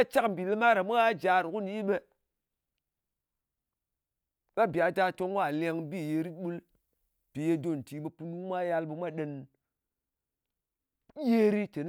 cyak mbì lɨmar ɗa mwa ka nja ru kɨni, ɓe gha bè gha da tong ka leng bi ye rit ɓul. Mpì ye dɔn nti ɓe punu mwa yal ɓe mwa ɗen gyeri, teni